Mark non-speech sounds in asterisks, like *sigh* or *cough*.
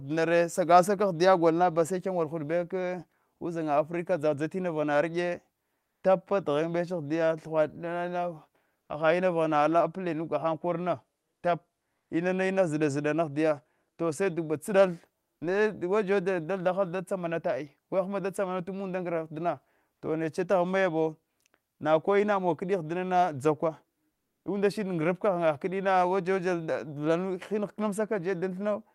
ahdiya nare gulenye sagasaka ahidiya agolna base kyanawole hude bewo uhzhannya africa dzadsr tina vaghana arya tap taghan meche ahdiya thughwede nana *unintelligible* hahad ina yaghana ina planu gahamma korna tapa inana ina zida- zidana ahdiya sesadu tsabal na waja wajal da thahal da tsaman tad ar we hama da tsamanta munda ngra ahdina to neche taghan mayabo ko inanu kidi ahdiya dzawka unda shide na ngrafka ghan ghan kdi waja waja *unintelligible* hin hklnansaka jebka dan thino